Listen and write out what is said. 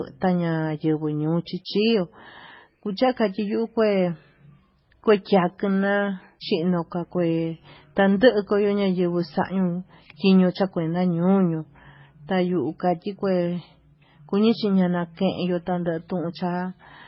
ña'a yunguo nuchi chió yuka kachi yuu kué kuachakana chindo ka'a kué tanduku kuu nayenguo xañio chino chakuenta ñoño, tayuu kachi kué kuyii chinana teyuu kutan toin cha